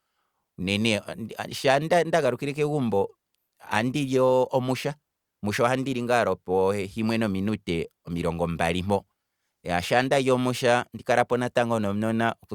unene sha nda- nda- ndagalukile kegumbo ohandili omusha, omusha ohandili ngaa lopohimwe nemunute omilongo mbali mpo, shaa ndali omusha andi kalapo natango nomunona,